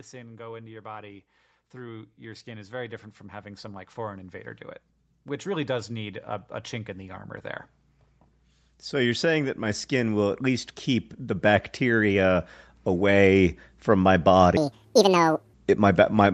medicine go into your body through your skin is very different from having some like foreign invader do it, which really does need a, a chink in the armor there. So you're saying that my skin will at least keep the bacteria away from my body, even though it, my my